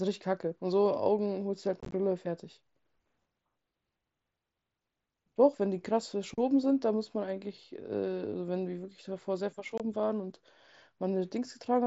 ist richtig kacke. Und so Augen holst du halt eine Brille fertig. Doch, wenn die krass verschoben sind, da muss man eigentlich, äh, also wenn die wirklich davor sehr verschoben waren und man eine Dings getragen